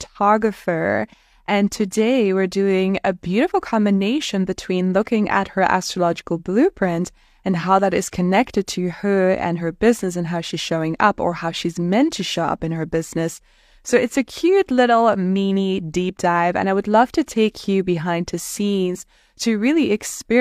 photographer. And today we're doing a beautiful combination between looking at her astrological blueprint and how that is connected to her and her business and how she's showing up or how she's meant to show up in her business so it's a cute little mini deep dive, and I would love to take you behind the scenes to really experience